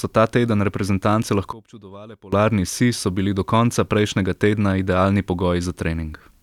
so ta teden reprezentance lahko občudovale polarni sij, so bili do konca prejšnjega tedna idealni pogoji za trening.